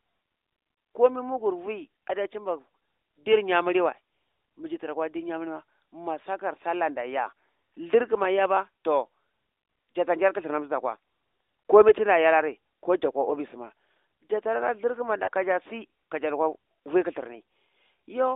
komir mugur vi ade chimba ndir yamiri, wəi miji tira kwa dir yamiri ma sakar sallan da iya durkuma iya ba, toh jata gyar kitir nam ti za kwa komi ti ja iya rari ko je kwa ofis ma jata lika ndir kumanda kaja si kaja lukwa vi kithir ni, yoh